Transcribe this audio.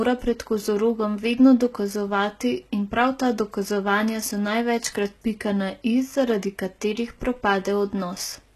mora pred kozorogom vedno dokazovati in prav ta dokazovanja so največkrat pika na i, zaradi katerih propade odnos.